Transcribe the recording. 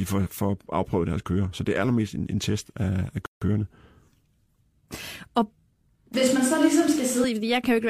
de får, får afprøvet deres kører. Så det er allermest en, en test af, af kørende. Og hvis man så ligesom skal sidde i, fordi jeg kan jo ikke